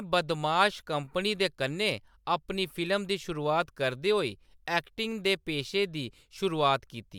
बदमाश कंपनी दे कन्नै अपनी फिल्म दी शुरुआत करदे होई ऐक्टिंग दे पेशे दी शुरुआत कीती।